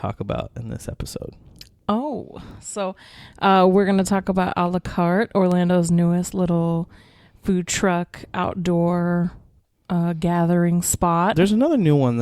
talk about in this episode. Oh, so uh, we're gonna talk about A La Cart, Orlando's newest little food truck outdoor uh, gathering spot. There's another new one